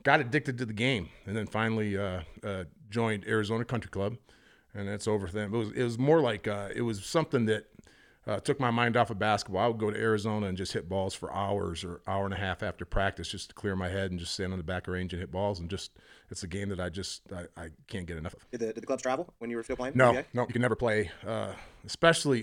got addicted to the game, and then finally uh, uh, joined Arizona Country Club, and that's over them. It was it was more like uh, it was something that uh, took my mind off of basketball. I would go to Arizona and just hit balls for hours or hour and a half after practice, just to clear my head and just stand on the back range and hit balls, and just it's a game that I just I, I can't get enough of. Did the did the clubs travel when you were still playing? No, no, you can never play, uh, especially